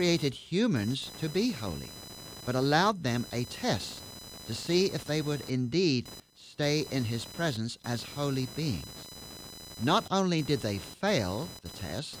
created humans to be holy but allowed them a test to see if they would indeed stay in his presence as holy beings. Not only did they fail the test,